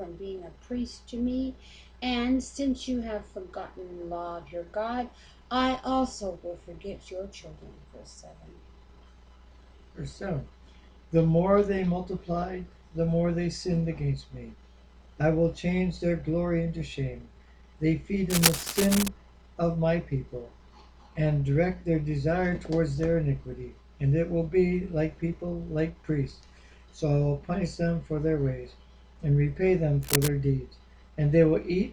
from being a priest to me. And since you have forgotten the law of your God, I also will forget your children. Verse 7. Verse 7. The more they multiplied, the more they sinned against me. I will change their glory into shame they feed in the sin of my people and direct their desire towards their iniquity. And it will be like people, like priests. So I will punish them for their ways and repay them for their deeds. And they will eat,